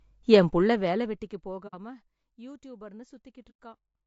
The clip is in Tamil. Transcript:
என் புள்ள, வேல வெட்டிக்கு போகாம, யூடியூபர்ன்னு சுத்திகிட்டு இருக்கான்.